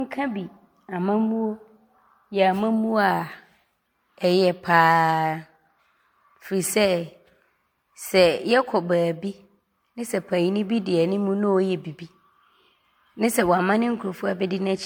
menka bi amammuo yɛ amammuo a ɔyɛ pa ara firi sɛ, sɛ yɛkɔ baabi ne sɛ panin bi di animu ne ɔɔyɛ bibi ne sɛ woamma ne nkurofoɔ a bɛdi n’akyi